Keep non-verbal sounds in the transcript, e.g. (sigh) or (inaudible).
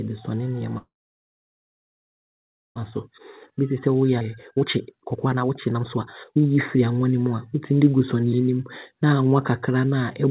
yɛde sɔnea nneɛma so, bi te sɛ wooyɛ (hesitation) wookye kɔkɔɔ anaa wookye nam nso a, ne woyiyi firi anwa he mu a, wotumi de gu sɛneɛ no mu na anwa kakra na a